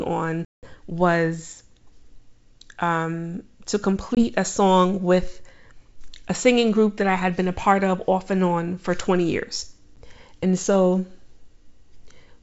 on was um, to complete a song with a singing group that I had been a part of off and on for 20 years. And so